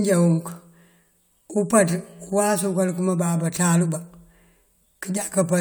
pinjá unk, umpaţ awáas bëkël këmbá unţáalu bá kënjáka